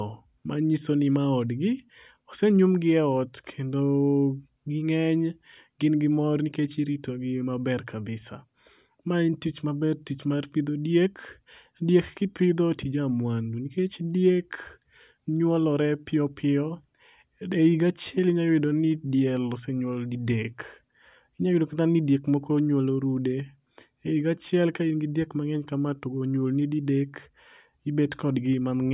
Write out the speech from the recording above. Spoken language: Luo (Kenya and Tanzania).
Manyiso ni ma od gi. Osenyum gi e ot. Kendo ging'eny gin gi mor nikech irito gi maber kabisa. Ma en tich maber tich mar pidho diek. Diek kipidho tija mwandu nikech diek nyuolore piyo piyo. E higa achiel inyayudo ni diel osenyuol didek. Inya yudo kata ni diek moko nyuolo rude. E higa achiel kan in gi diek mang'eny kama to onyuol ni didek ibet kod gi mang'eny